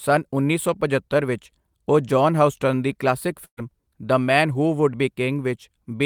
ਸੰਨ ਉੱਨੀ ਸੌ ਪਝੱਤਰ ਵਿੱਚ ਉਹ ਜੌਹਨ ਹਿਊਸਟਨ ਦੀ classic film 'the man who would be king' ਵਿੱਚ